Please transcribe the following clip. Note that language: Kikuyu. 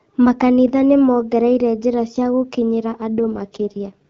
makanitha nĩmongereire njĩra cia gũkinyĩra andũ makĩria